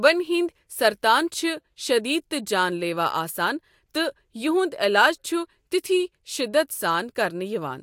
ببن ہنٛدِ سرتان چھِ شٔدیٖد تہٕ جان لیوا آسان، تہٕ یہنٛد علاج چھُ تِتھۍ شٔدت سان كرنہٕ یوان